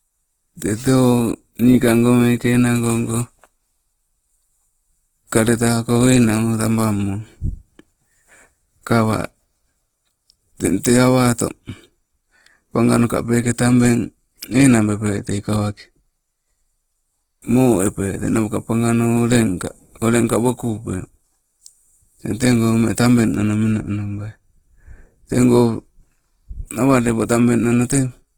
Tee, te oh niikango meke enango ogoo, kaletako enang oh tabamo kawa, teng tee awato paganoka ppeke tabeng enang bepe tei kawake, moo eppe, teng napoka paganoka olenka, olenka woku upee, eng tego ume tabeng nano mena menababai. Tego o awa lepo tabeng nanong tee,